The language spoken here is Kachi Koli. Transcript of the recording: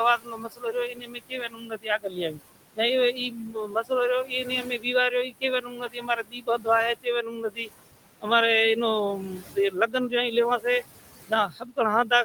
واد نو ماسئلو رہیو انے امے کیوا نمرے تھے آگے لی آوی۔ چاھہں ویں آ مسئلہ رہیو اینی امے ویواہ رہیو کیوا نمرو تھی مارو دیپ ھدو آھے کی چیوا نمرو تھی امارے اینو لگن رہی لیو سے جھاں ھبکڑں ھاردہ